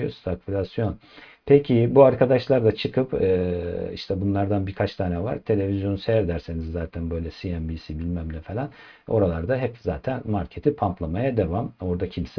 Stagflasyon. Peki bu arkadaşlar da çıkıp e, işte bunlardan birkaç tane var. Televizyonu seyrederseniz zaten böyle CNBC bilmem ne falan oralarda hep zaten marketi pamplamaya devam. Orada kimse